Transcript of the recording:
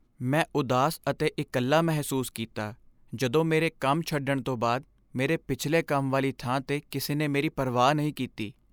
ਮੈਂ ਉਦਾਸ ਅਤੇ ਇਕੱਲਾ ਮਹਿਸੂਸ ਕੀਤਾ ਜਦੋਂ ਮੇਰੇ ਕੰਮ ਛੱਡਣ ਤੋਂ ਬਾਅਦ ਮੇਰੇ ਪਿਛਲੇ ਕੰਮ ਵਾਲੀ ਥਾਂ 'ਤੇ ਕਿਸੇ ਨੇ ਮੇਰੀ ਪਰਵਾਹ ਨਹੀਂ ਕੀਤੀ।